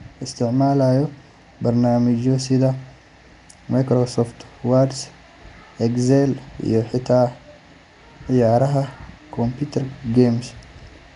isticmaalayo barnaamijyo sida Microsoft Word, Excel, iyo xitaa ciyaaraha computer games.